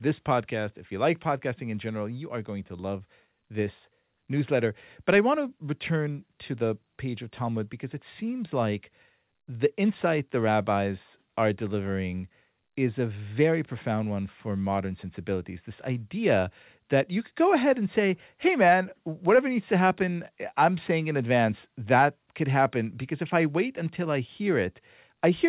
this podcast, if you like podcasting in general, you are going to love this newsletter. But I want to return to the page of Talmud because it seems like the insight the rabbis are delivering is a very profound one for modern sensibilities. This idea that you could go ahead and say, hey, man, whatever needs to happen, I'm saying in advance that could happen because if I wait until I hear it, I hear